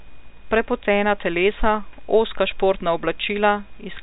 Prepotena telesa, ozka športna oblačila,